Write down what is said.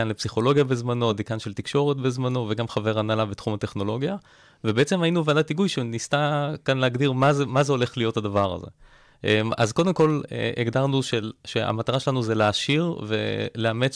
לפסיכולוגיה בזמנו, דיקן של תקשורת בזמנו, וגם חבר הנהלה בתחום הטכנולוגיה. ובעצם היינו ועדת היגוי שניסתה כאן להגדיר מה זה, מה זה הולך להיות הדבר הזה. אמ, אז קודם כל אה, הגדרנו של, שהמטרה שלנו זה להעשיר ולאמץ